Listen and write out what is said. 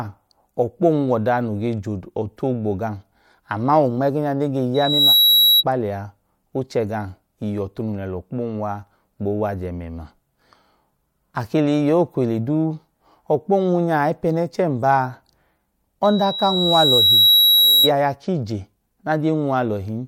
ọkpw oonwu wẹ ọda noo ge je ọtu oogbo gam, ama, ẹgẹẹ nẹ e ge ya mẹmla achẹ onwu ọkpa lẹ a, o chẹ lẹ ihọtu num lẹ lẹ ọkpa oonwu a gboo wajẹ ẹmẹẹma. A ke lẹ eyi yẹ ọọ eko ohile duu, ọkpa oonwu mla ayipẹnẹnchẹ n baa, ọdanka a nwu uwa lọhin, a lẹ eyi yẹ aya ku ije, nẹ a jen nwu uwa lọhin nẹ